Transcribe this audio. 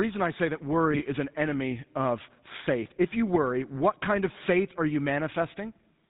reason I say that worry is an enemy of faith, if you worry, what kind of faith are you manifesting?